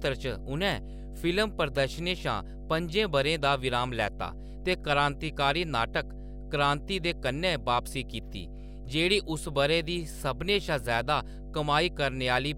च, उʼनैं फिल्म प्रदर्शनें शा पं'जें बʼरें दा विराम लैता ते क्रांतिकारी नाटक 'क्रांति' दे कन्नै बापसी कीती, जेह्‌‌ड़ी उस बʼरे दी सभनें शा ज़्यादा कमाई करने आह्‌‌‌ली